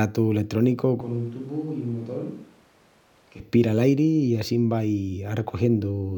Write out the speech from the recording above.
aparatu letrónicu con un tubu i un motol que espira l'airi i assín vai arrecogiendu